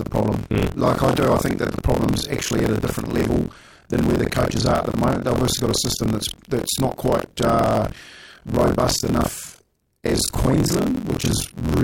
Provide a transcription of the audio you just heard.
the problem. Mm. Like I do, I think that the problem's actually at a different level than where the coaches are at the moment. They've obviously got a system that's that's not quite uh, robust enough as Queensland, which is